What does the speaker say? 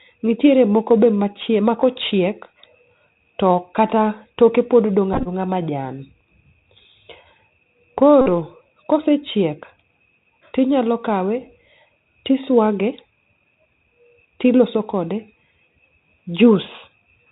nitiere moko be ma kochiek to kata toke pod dong' adong'a majan. Koro kosechiek tinyalo kawe, tiswage tiloso kode juus